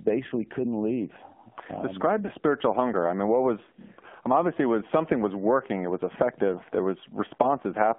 basically couldn't leave. Um, Describe the spiritual hunger. I mean, what was um, obviously, was something was working. It was effective. There was responses happening.